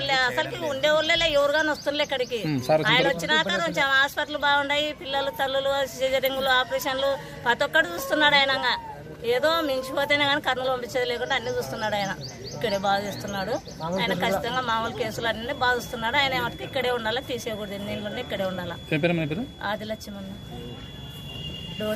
అసలు ఉండే ఊళ్ళే ఎవరుగానే వస్తుండే ఇక్కడికి ఆయన వచ్చినాక కొంచెం హాస్పిటల్ బాగున్నాయి పిల్లలు తల్లులు సిజరింగ్లు ఆపరేషన్లు ప్రతి ఒక్కటి చూస్తున్నాడు ఆయన ఏదో మించిపోతేనే కానీ కర్నూలు పంపించేది లేకుండా అన్ని చూస్తున్నాడు ఆయన ఇక్కడే బాగా చేస్తున్నాడు ఆయన ఖచ్చితంగా మామూలు కేసులు అన్ని బాగా చూస్తున్నాడు ఆయన మటుకు ఇక్కడే ఉండాలి తీసేయకూడదు నేను ఇక్కడే ఉండాలి ఆదిలక్ష్మన్న ధోని